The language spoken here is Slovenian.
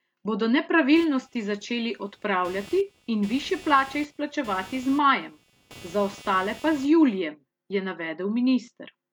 bodo nepravilnosti začeli odpravljati in višje plače izplačevati z majem, za ostale pa z julijem, je navedel minister.